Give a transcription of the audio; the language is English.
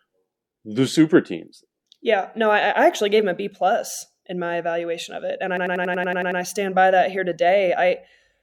the super teams. Yeah, no, I, I actually gave him a B plus in my evaluation of it, and I stand by that here today. I